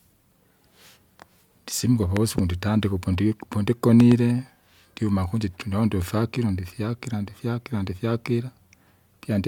Ndisimuka pawusiku nditandika upundi pondikonile, ndiumakunji ndondo ufakilo ndifyakira ndifyaira ndifyakira,